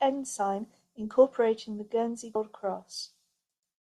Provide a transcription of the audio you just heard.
ensign incorporating the Guernsey gold cross.